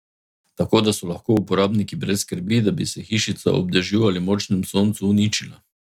Tako, da so lahko uporabniki brez skrbi, da bi se hišica ob dežju ali močnem soncu uničila.